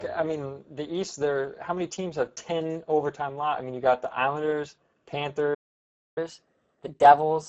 I mean, the East. There, how many teams have ten overtime lot? I mean, you got the Islanders, Panthers, the Devils,